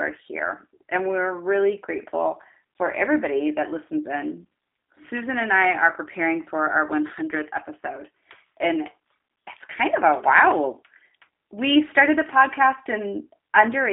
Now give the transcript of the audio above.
are here, and we're really grateful for everybody that listens in. Susan and I are preparing for our 100th episode, and it's kind of a wow. We started the podcast in under a